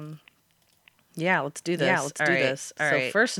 yeah, let's do this. All right.